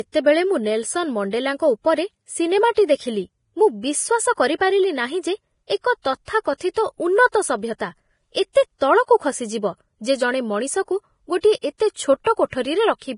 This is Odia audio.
ଯେତେବେଳେ ମୁଁ ନେଲସନ ମଣ୍ଡେଲାଙ୍କ ଉପରେ ସିନେମାଟି ଦେଖିଲି, ମୁଁ ବିଶ୍ୱାସ କରିପାରିଲି ନାହିଁ ଯେ ଏକ ତଥାକଥିତ ଉନ୍ନତ ସଭ୍ୟତା ଏତେ ତଳକୁ ଖସିଯିବ ଯେ ଜଣେ ମଣିଷକୁ ଗୋଟିଏ ଏତେ ଛୋଟ କୋଠରୀରେ ରଖିବ।